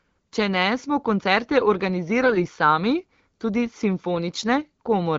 Če ne smo koncerte organizirali sami, tudi simfonične, komorne.